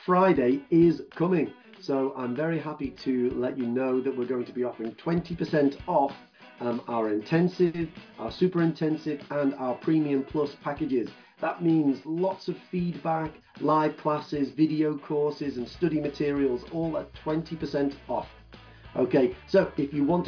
Friday is coming. So I'm very happy to let you know that we're going to be offering 20% off um, our intensive, our super intensive, and our premium plus packages. That means lots of feedback, live classes, video courses, and study materials, all at 20% off. Okay, so if you want to